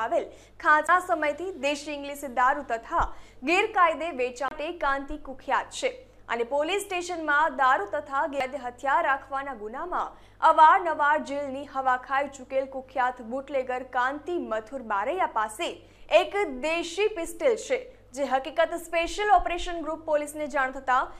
આવેલ ખાંચામાં ઘણા સમયથી દેશી ઇંગ્લિશ દારૂ તથા ગેરકાયદે વેચાણ માટે કાંતિ કુખ્યાત છે અને પોલીસ સ્ટેશનમાં દારૂ તથા ગેરકાયદે હથિયાર રાખવાના ગુનામાં અવારનવાર જેલની હવા ખાઈ ચૂકેલ કુખ્યાત બુટલેગર કાંતિ મથુર બારૈયા પાસે એક દેશી પિસ્ટલ છે જે હકીકત સ્પેશિયલ ઓપરેશન ગ્રુપ પોલીસને જાણ થતાં